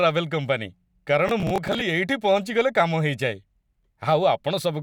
Travel company କାରଣ ମୁଁ ଖାଲି ଏଇଠି ପହଞ୍ଚିଗଲେ କାମ ହେଇଯାଏ। ଆଉ ଆପଣ ସବୁ